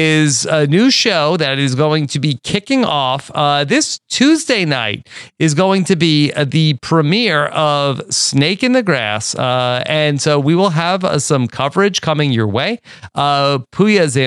is a new show that is going to be kicking off. Uh, this Tuesday night is going to be uh, the premiere of Snake in the Grass. Uh, and so we will have uh, some coverage coming your way. Puya